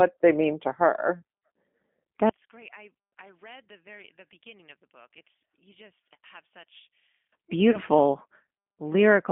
what they mean to her. That's great. I I read the very the beginning of the book. It's you just have such beautiful lyrical